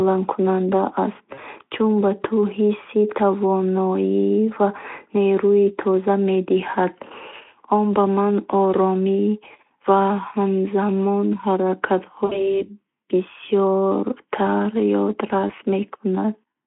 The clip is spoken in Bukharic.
рӯҳбаландкунанда аст, чун ба ту ҳисси тавоноӣ ва нерӯи тоза медиҳад. Он ба ман оромӣ ва ҳамзамон ҳаракати беисемекунад.